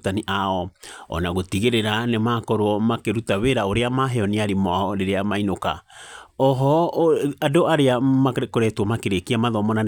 arutani ao, ona gũtigĩrĩra nĩmakorwo makĩruta wĩra ũrĩa maheo nĩ arutani ao rĩrĩa mainũka, oho andũ arĩa makoretwo makĩrĩkia mathomo na